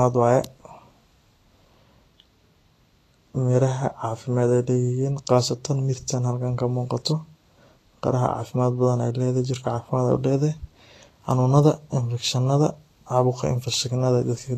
waye beeraha cafimaad ay leyhiin qasatan mida halkaan ka muqato; qarah cafimad badhan ay ledahay jirka cafimad ay uledahay, xanunadha, infectionada aay dadka